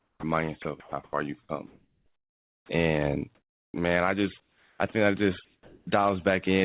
remind yourself of how far you've come. And man, I just, I think I just dials back in